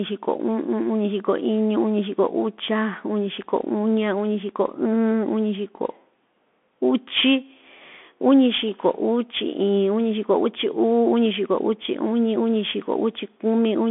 uñixiko u'un, uñixiko iñu, uñixiko ucha, uñixiko uña, uñixiko ɨɨn, uñixiko‑uchi, uñixiko‑uchi iin, uñixiko‑uchi uu, uñixiko‑uchi uñi, uñixiko‑uchi kumi,